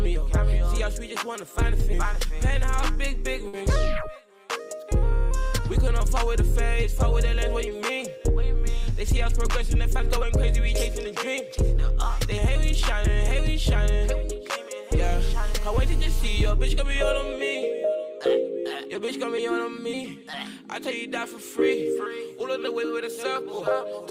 cameo. See how we just wanna find a thing. Penthouse, big, big ring. We couldn't fuck with the face, fuck with the lens, what you mean? They see us progressing, they fast going crazy, we chasing the dream. They hate we shining, hate we shining. Yeah, can't wait to just see your bitch, gonna be all on me. Your bitch gonna be on me. I tell you that for free. All of the way with a circle.